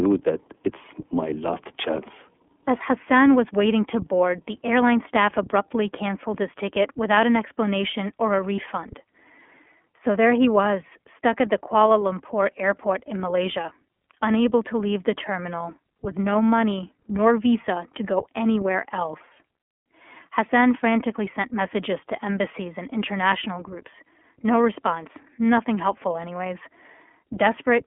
knew that it's my last chance. As Hassan was waiting to board, the airline staff abruptly canceled his ticket without an explanation or a refund. So there he was, stuck at the Kuala Lumpur airport in Malaysia, unable to leave the terminal, with no money nor visa to go anywhere else. Hassan frantically sent messages to embassies and international groups. No response, nothing helpful, anyways. Desperate,